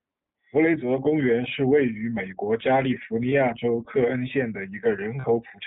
弗雷泽公园是位于美国加利福尼亚州克恩县的一个人口普